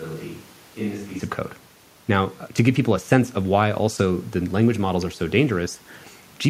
vulnerability in this piece of code. Now, to give people a sense of why also the language models are so dangerous,